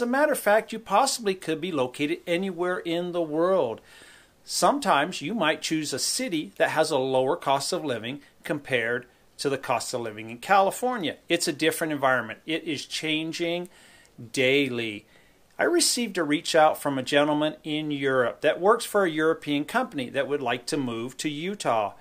a matter of fact, you possibly could be located anywhere in the world. Sometimes you might choose a city that has a lower cost of living compared to the cost of living in California. It's a different environment. It is changing daily. I received a reach out from a gentleman in Europe that works for a European company that would like to move to Utah.